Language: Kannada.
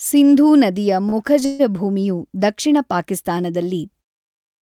ಸಿಂಧೂ ನದಿಯ ಮುಖಜ ಭೂಮಿಯು ದಕ್ಷಿಣ ಪಾಕಿಸ್ತಾನದಲ್ಲಿ ಪಶ್ಚಿಮಕ್ಕೆ